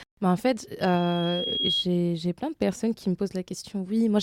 Mais bah, en fait, euh, j'ai plein de personnes qui me posent la question, oui, moi